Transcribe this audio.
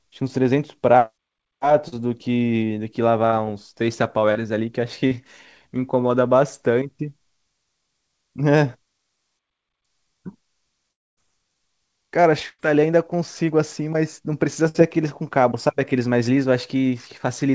acho que uns 300 pratos do que, do que lavar uns três tupperwares ali, que acho que me incomoda bastante, né? Cara, chutar ali ainda consigo assim, mas não precisa ser aqueles com cabo, sabe? Aqueles mais lisos, acho que, que facilita